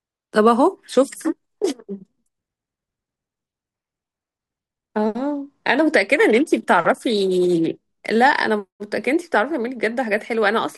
طب اهو شفت اه انا متاكده ان انتي بتعرفي لا انا متاكده انتي بتعرفي تعملي بجد حاجات حلوه انا اصلا